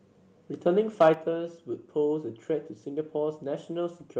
returning fighters would pose a threat to Singapore's national